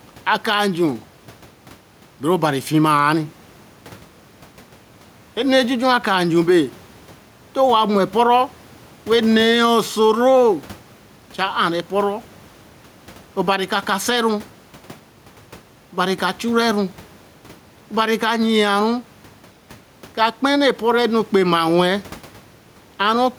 a kaa nju be ne obari fima nī e nu re juju wa a kaā nju be. to wa mo eporu wen neē osoro chaa ru eporu. obar ka kase ru, obari ka chure ru obarī ka yī yen ru. ka kpe re epo ru kpe ma wen. aru okpe